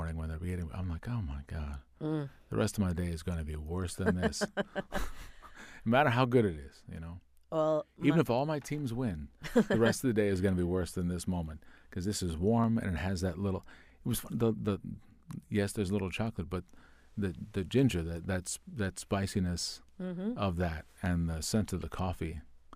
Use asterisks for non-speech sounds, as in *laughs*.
morning when they're eating, I'm like, oh my God. Mm. The rest of my day is going to be worse than this. *laughs* no matter how good it is, you know. Well, even my- if all my teams win, the rest of the day is going to be worse than this moment because this is warm and it has that little. It was fun, the the yes, there's little chocolate, but the the ginger that that's that spiciness mm-hmm. of that and the scent of the coffee